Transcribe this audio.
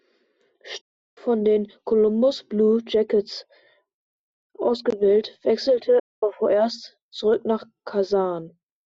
Stelle von den Columbus Blue Jackets ausgewählt, wechselte aber vorerst zurück nach Kasan.